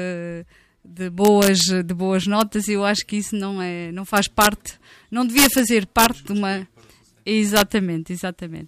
de, de boas de boas notas. Eu acho que isso não é, não faz parte, não devia fazer parte de uma Exatamente, exatamente.